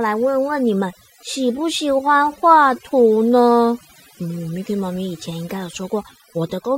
来问问你们喜不喜欢画图呢？嗯，Miki 妈咪以前应该有说过，我的工